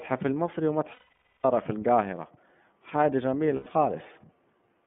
المتحف المصري ومتحف الحضارة في الجاهرة، حاجة جميلة خالص